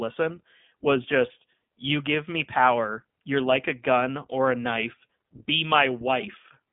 listen, was just you give me power. You're like a gun or a knife. Be my wife